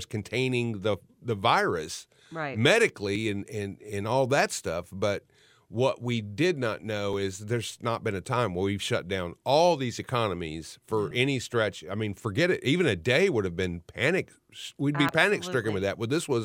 as containing the the virus, right. medically and, and, and all that stuff. But what we did not know is there's not been a time where we've shut down all these economies for mm. any stretch. I mean, forget it. Even a day would have been panic. We'd be panic stricken with that. Well, this was